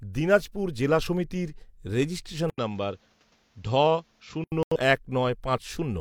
দিনাজপুর জেলা সমিতির registration number ঢ শূন্য এক নয় পাঁচ শূন্য